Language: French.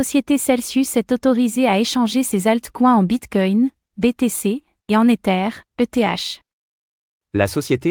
société Celsius est autorisée à échanger ses altcoins en Bitcoin, BTC, et en Ether, ETH. La société